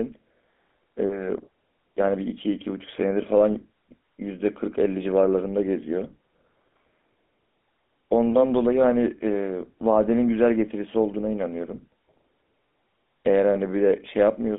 e, yani bir iki iki buçuk senedir falan yüzde kırk elli civarlarında geziyor. Ondan dolayı hani e, vadenin güzel getirisi olduğuna inanıyorum. Eğer hani bir de şey yapmıyorsan